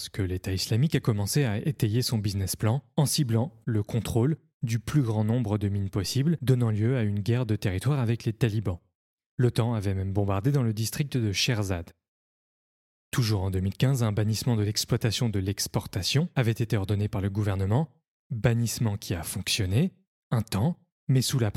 que l'État islamique a commencé à étayer son business plan en ciblant le contrôle du plus grand nombre de mines possibles, donnant lieu à une guerre de territoire avec les talibans. L'OTAN avait même bombardé dans le district de Sherzad. Toujours en 2015, un bannissement de l'exploitation de l'exportation avait été ordonné par le gouvernement, bannissement qui a fonctionné, un temps, mais sous la